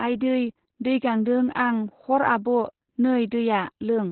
आयदै दै गांदों आं हर आब' नै दैया लों.